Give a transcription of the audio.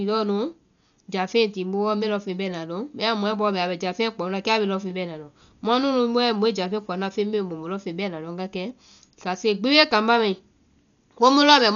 lɔɔ nu jáfeŋɛ i ti ŋboo wɔ mbe lɔnfeŋ bɛna lɔŋ, bɛmã mɔɛ bɔɔ bɛ jáfeŋ kpao na kɛ a bee lɔnfeŋ bɛna lɔŋ. muã mu nu bɛɛ mu bee jáfeaŋ kpao naa mui lɔŋfeŋ bɛna lɔŋ wakɛ, kase gbi bee kambá mai ko mu lɔɔ bɛ